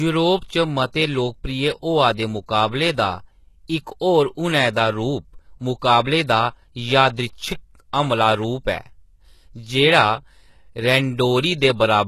Europe च मते लोकप्रिय होआ दे मकाबले दा इक होर हुनै दा रूप मकाबले दा यादृच्छिक हमला रूप ऐ, जेह्ड़ा‌ रैंडोरी दे बराबर